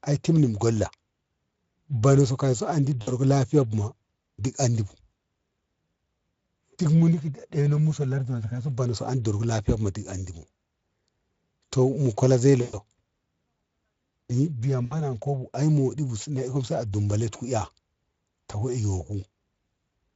ai tin mun galla bonan su kaiso andi dorok lafiya bu ma duk andi bu duk mu ɗeno solar ki bonansu an dorak lafiya duk andi bu to mo kole zei lolo i biyan bonan ko bu ai moɗi bu si dumbulakti eh ta iyo ku